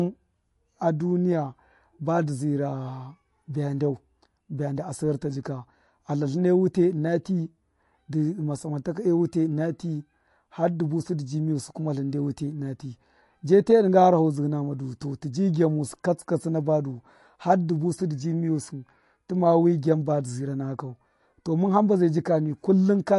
a duniya ba dṫ zṫra byandau byanda a surta jika a tlatlṫne wutai ṫna ti dṫ dṫ dṫma bazhṫntṫ ṫna ti har dṫ busṫ dṫ bi miyusṫ tṫma wṫ gyam ba dṫ zira nakakau, to mun hamba dṫ zai jika kullum ka